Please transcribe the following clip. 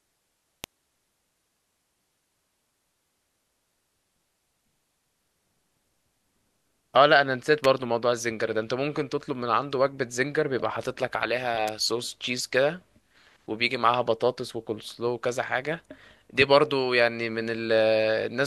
اه لا انا نسيت برضو موضوع الزنجر ده انت ممكن تطلب من عنده وجبة زنجر بيبقى حاطط لك عليها صوص تشيز كده وبيجي معاها بطاطس وكول سلو وكذا حاجة دي برضو يعني من ال- الناس